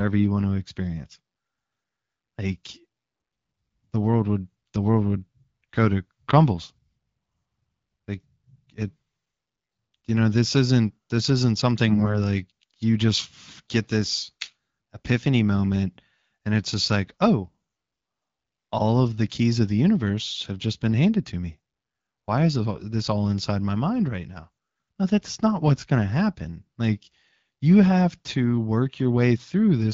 whatever you want to experience, like the world would the world would Go to crumbles. Like it, you know, this isn't this isn't something where like you just get this epiphany moment, and it's just like, oh, all of the keys of the universe have just been handed to me. Why is this all inside my mind right now? No, that's not what's going to happen. Like, you have to work your way through this